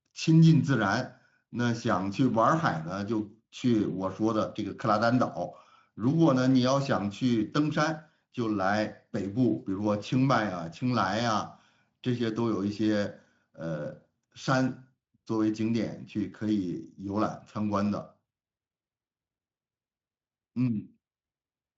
亲近自然，那想去玩儿海呢，就去我说的这个克拉丹岛；如果呢你要想去登山，就来北部，比如说清迈啊、清莱啊，这些都有一些呃山作为景点去可以游览参观的。嗯。